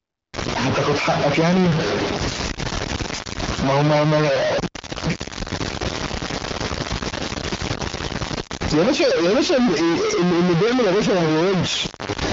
هتاخد حقك يعني ما هو ما, ما يا باشا يا باشا اللي, اللي اللي بيعمل يا باشا ما بيقولش